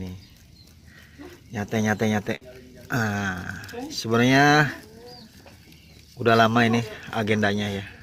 ini nyate nyate nyate Nah, sebenarnya udah lama ini agendanya ya.